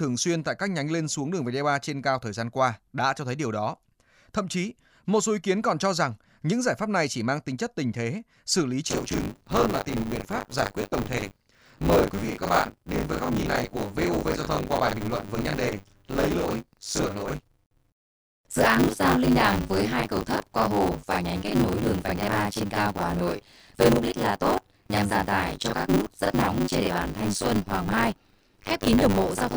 thường xuyên tại các nhánh lên xuống đường vành đai 3 trên cao thời gian qua đã cho thấy điều đó. Thậm chí, một số ý kiến còn cho rằng những giải pháp này chỉ mang tính chất tình thế, xử lý triệu chứng hơn là tìm một biện pháp giải quyết tổng thể. Mời quý vị các bạn đến với góc nhìn này của VOV Giao thông qua bài bình luận với nhan đề Lấy lỗi, sửa lỗi. Dự án nút giao Linh Đàm với hai cầu thấp qua hồ và nhánh kết nối đường vành đai 3 trên cao của Hà Nội về mục đích là tốt nhằm giảm tải cho các nút rất nóng trên địa bàn Thanh Xuân, Hoàng Mai – khép kín đồng bộ giao thông